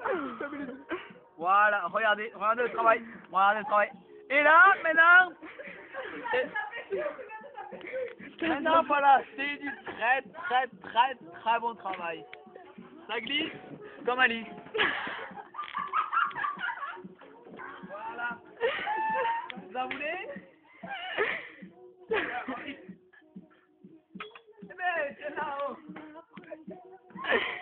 Voilà, regardez, regardez le travail. Regardez le travail. Et là, maintenant. Maintenant, voilà, c'est du très, très, très, très bon travail. Ça glisse comme Alice. Voilà. Vous en voulez Eh bien, ben, c'est là-haut.